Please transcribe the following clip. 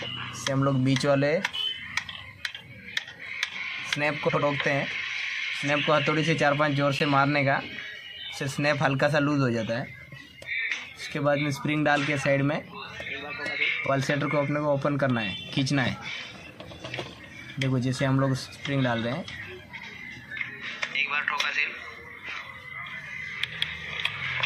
इससे हम लोग बीच वाले स्नैप को ठोकते हैं स्नैप को हथौड़ी से चार पाँच जोर से मारने का उससे स्नैप हल्का सा लूज़ हो जाता है उसके बाद में स्प्रिंग डाल के साइड में पल्सेटर को अपने को ओपन करना है खींचना है देखो जैसे हम लोग स्प्रिंग डाल रहे हैं एक बार ठोका सिर